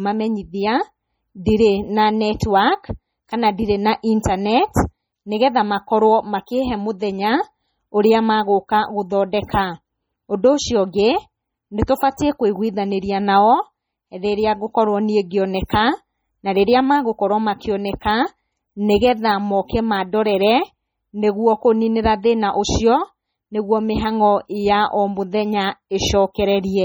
ngĩmamenyithia ndirĩ na netiwaki kana ndirĩ na intaneti, nĩgetha makorwo makĩhe mũthenya ũrĩa magũũka gũthondeka. Ũndũ ũcio ũngĩ, nĩ tũbatiĩ kũiguithanĩria nao rĩrĩa ngũkorwo niĩ ngĩoneka, na rĩrĩa magũkorwo makĩoneka, nĩgetha mooke maandorere nĩguo kũũninĩra thĩna ũcio nĩguo mĩhang'o ya o mũthenya ĩcokererie.